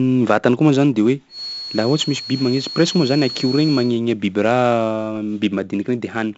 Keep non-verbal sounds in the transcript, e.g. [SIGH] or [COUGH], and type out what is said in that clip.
[HESITATION] vatany koa moa zany de hoe laha ohatsy misy biby magnesy presque moa zany akiho regny magnegne biby ra- biby madiniky regny de haniny.